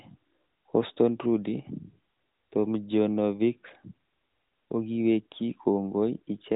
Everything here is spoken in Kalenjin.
HoustonRudy Tomjanovixh kokiwekyi kongoi